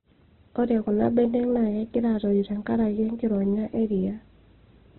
Ore kunabenek naa kegira aatoyu tekenkaraki enkironya eriaa